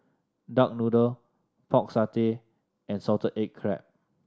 Duck Noodle Pork Satay and Salted Egg Crab